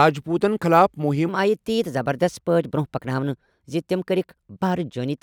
راجپوتوٗتَن خِلاف مُہَم آیہ تیژ زبردست پٲٹھۍ برونہہ پكناونہٕ زِ تِم كرِكھ بھارٕ جٲنی